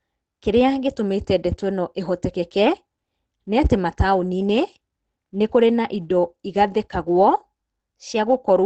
Kĩrĩa gĩtũmĩte ndeto ĩno ĩhoteteke, nĩ atĩ mataũni-inĩ nĩ kũrĩ na indo igathĩkagwo cia gũkorwo